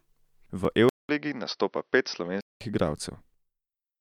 V evroligi nastopa pet slovenskih igralcev.